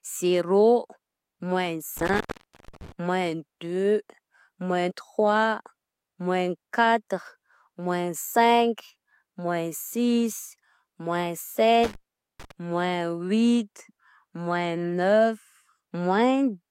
Zeró, moins moins deux, moins trois, moins quatre, moins cinq, moins six, moins sept, moins huit, moins neuf, moins